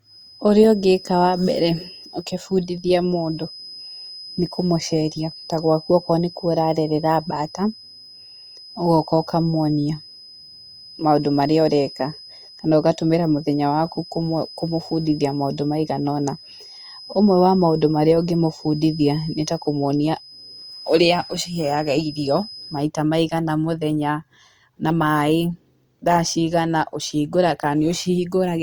Ũrĩa ũngĩka wambere ũkĩbundithia mũndũ nĩ kũmũceria ta gwaku okorwo nĩ kuo ũrarerera mbata, ũgoka ũkamwonia maũndũ marĩa ũreka, na ũgatũmĩra mũthenya waku kũmũbundithia maũndũ maigana ũna, ũmwe wa maũndũ marĩa ũngĩmũbundithia, nĩ ta kũmwonia ũrĩa ũciheaga irio, maita maigana mũthenya, na maĩ thaa cigana, ũcihingũra kana nĩ ũcihingũragĩra